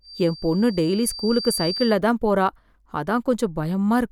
என் பொண்ணு டெய்லி ஸ்கூலுக்கு சைக்கிள் தான் போறா அதான் கொஞ்சம் பயமா